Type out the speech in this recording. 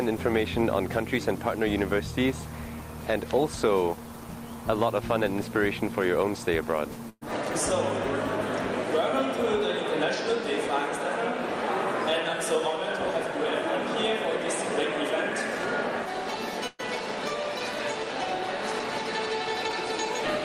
information on countries and partner universities and also a lot of fun and inspiration for your own stay abroad. So, welcome to the International Day for Center, and I'm uh, so honored